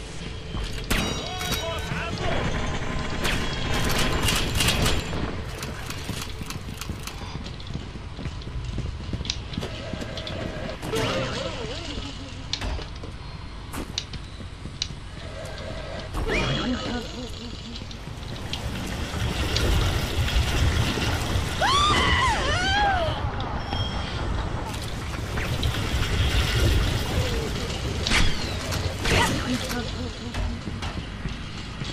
Thank you.